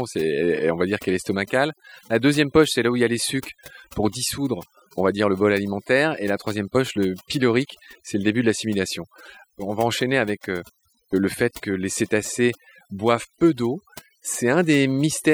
c'est, on va dire qu'elle est stomacale. La deuxième poche, c'est là où il y a les sucs pour dissoudre, on va dire, le bol alimentaire. Et la troisième poche, le pylorique, c'est le début de l'assimilation. On va enchaîner avec euh, le fait que les cétacés boivent peu d'eau. C'est un des mystères